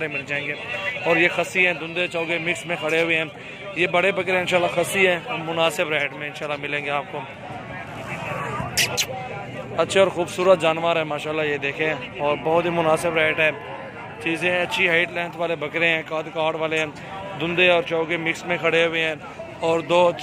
مل جائیں گے اور یہ خسی ہیں دندے چوگے مکس میں کھڑے ہوئے ہیں یہ بڑے بکرے انشاءاللہ خسی ہیں مناسب ریٹ میں انشاءاللہ ملیں گے آپ کو اچھے اور خوبصورت جانور ہیں ماشاءاللہ یہ دیکھیں اور بہت ہی مناسب ریٹ ہے چیزیں اچھی ہائٹ لینتھ والے بکرے ہیں کاد کاٹ والے ہیں دندے اور چوگے مکس میں کھڑے ہوئے ہیں اور دو